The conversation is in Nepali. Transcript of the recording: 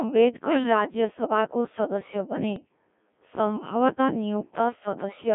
अम्बेडकर राज्यसभाको सदस्य बने, सम्भवतः नियुक्त सदस्य।